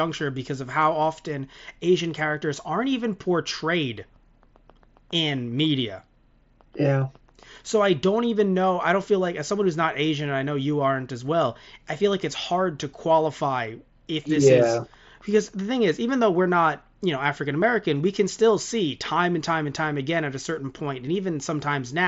juncture because of how often Asian characters aren't even portrayed in media. Yeah. So I don't even know. I don't feel like, as someone who's not Asian, and I know you aren't as well, I feel like it's hard to qualify if this yeah. is. Because the thing is, even though we're not, you know, African American, we can still see time and time and time again at a certain point, and even sometimes